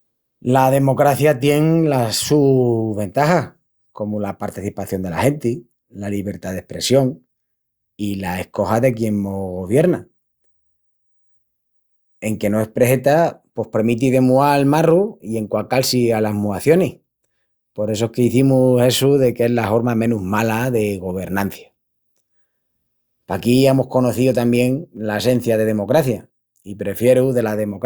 La democracia tien las sus ventajas, comu la partecipación dela genti, la libertá d'espressión i la escoja de quien mos govierna. Enque no es preheta, pos premiti de mual marrus i enquacal-si alas muacionis, por essu es qu'izimus essu de qu'es la horma menus mala de governancia. Paquí amus conocíu tamién l'assencia de democracia i prefieru dela democracia,